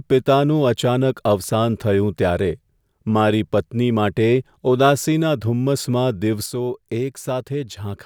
પિતાનું અચાનક અવસાન થયું ત્યારે મારી પત્ની માટે ઉદાસીના ધુમ્મસમાં દિવસો એકસાથે ઝાંખા